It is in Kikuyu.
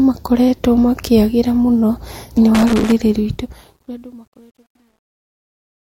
makoretwo makĩagĩra mũno thĩiniĩ wa rũrĩrĩ rwitũ, kũrĩa andũ makoretwo kinya magĩciarithania